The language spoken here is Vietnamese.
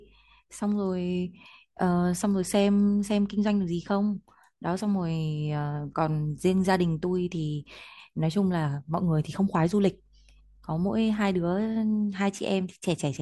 xong rồi ờ, xong rồi xem xem kinh doanh được gì không đó xong rồi ờ, còn riêng gia đình tôi thì nói chung là mọi người thì không khoái du lịch có mỗi hai đứa hai chị em thì trẻ trẻ trẻ